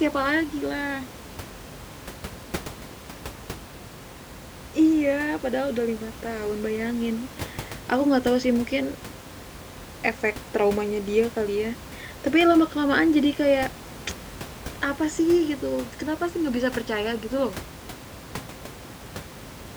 siapa lagi lah. Iya, padahal udah lima tahun, bayangin. Aku nggak tahu sih, mungkin efek traumanya dia kali ya. Tapi lama-kelamaan jadi kayak, apa sih gitu? Kenapa sih nggak bisa percaya gitu loh?